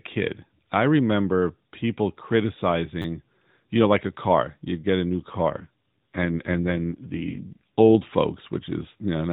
kid, I remember people criticizing, you know, like a car. You'd get a new car, and and then the old folks, which is you know now